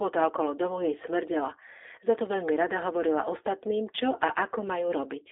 Robota okolo domu jej smrdela, za to veľmi rada hovorila ostatným, čo a ako majú robiť.